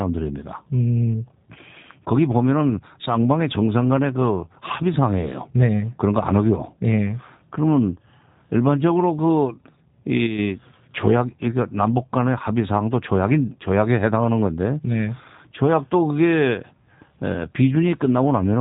사람들입니다. 음. 거기 보면은 쌍방의 정상 간의 그 합의사항이에요. 네. 그런 거 안 하기로. 예. 그러면 일반적으로 그, 이 조약, 그러니까 남북 간의 합의사항도 조약인, 조약에 해당하는 건데. 네. 조약도 그게 비준이 끝나고 나면은